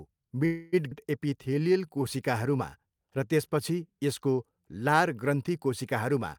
midgut epithelial कोशिकाहरूमा र त्यसपछि यसको लार ग्रन्थि कोशिकाहरूमा